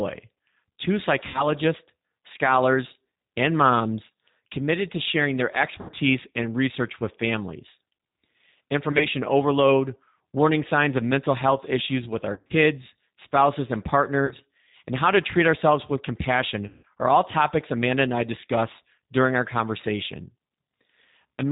Malloy, two psychologists, scholars, and moms committed to sharing their expertise and research with families information overload, warning signs of mental health issues with our kids, spouses, and partners, and how to treat ourselves with compassion are all topics Amanda and I discuss during our conversation.